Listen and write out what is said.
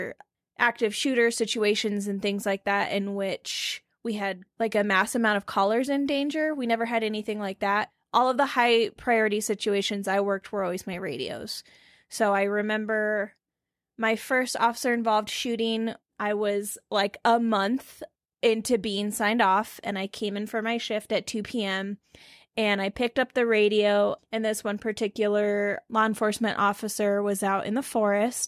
active shooter situations and things like that in which we had like a mass amount of callers in danger. We never had anything like that. All of the high priority situations I worked were always my radios. So I remember my first officer involved shooting, I was like a month into being signed off, and I came in for my shift at 2 p.m. And I picked up the radio, and this one particular law enforcement officer was out in the forest